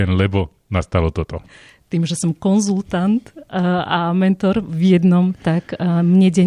deň, lebo nastalo toto. Tým, že som konzultant a mentor v jednom, tak mne deň